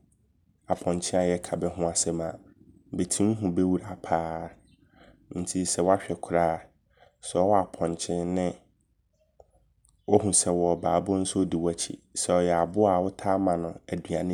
apɔnkye a yɛɛka bɛho asɛm a bɛtim hu bɛwura paa. Nti sɛ wahwɛ koraa, sɛ wowɔ apɔnkye ne ɔhu sɛ wɔɔba a wobɛhu sɛ ɔdi w'akyi. Sɛ ɔyɛ aboa wotaa ma no aduane